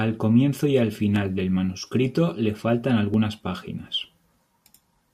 Al comienzo y al final del manuscrito le faltan algunas páginas.